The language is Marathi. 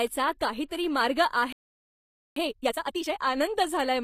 काहीतरी मार्ग आहे याचा अतिशय आनंद झालाय